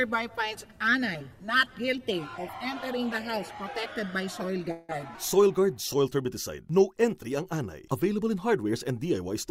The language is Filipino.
hereby finds anay not guilty of entering the house protected by soil guard. Soil guard soil termiticide. No entry ang anay. Available in hardwares and DIY